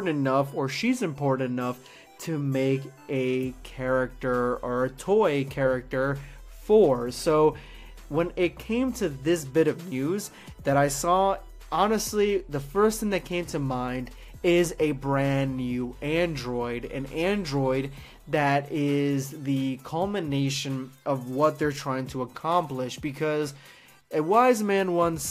enough or she's important enough to make a character or a toy character for. So when it came to this bit of news that I saw, honestly, the first thing that came to mind is a brand new Android, an Android that is the culmination of what they're trying to accomplish because a wise man once